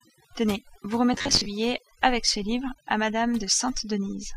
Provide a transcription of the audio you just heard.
Tenez, vous remettrez ce billet, avec ce livre, à madame de Sainte-Denize…